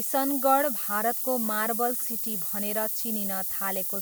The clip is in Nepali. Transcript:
किसनगढ भारतको मार्बल सिटी भनेर चिनिन थालेको